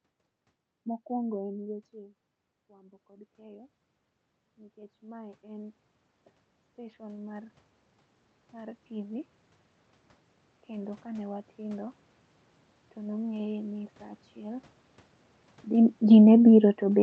Mokuongo en weche fuambo kod keyo nikech mae en sitesen mar TV kendo kane watindo to ne wang'iye ni en saa achieng' to ji ne biro to bedo